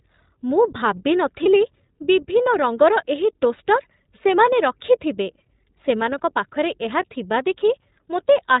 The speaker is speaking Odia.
ମୁଁ ଭାବି ନଥିଲି ବିଭିନ୍ନ ରଙ୍ଗର ଏହି ଟୋଷ୍ଟର୍ ସେମାନେ ରଖିଥିବେ, ସେମାନଙ୍କ ପାଖରେ ଏହା ଥିବା ଦେଖି ମୋତେ